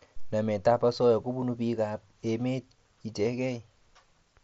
Namet ab asoya kobunu piik ab emet ichekei